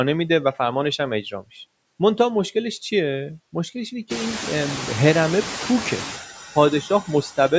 میده و فرمانش هم اجرا میشه مونتا مشکلش چیه مشکلش اینه که این هرمه پوکه پادشاه مستبد